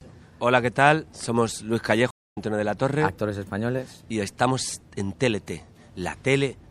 Hola, ¿qué tal? Somos Luis Callejo Antonio de la Torre. Actores españoles. Y estamos en Telete, la tele